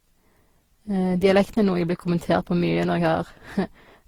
Dialekten er noe jeg er blitt kommentert på mye når jeg har